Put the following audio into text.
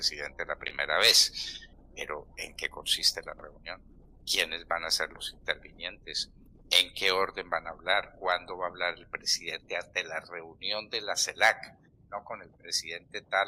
presidente la primera vez. Pero ¿en qué consiste la reunión? quiénes van a ser los intervinientes, en qué orden van a hablar, cuándo va a hablar el presidente ante la reunión de la CELAC, no con el presidente tal